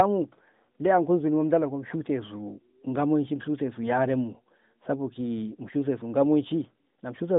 mu le anko zuni wom chute su bu Ngamon cin chusen su yaren mu saki mu shushen su ngaman shi mu shushen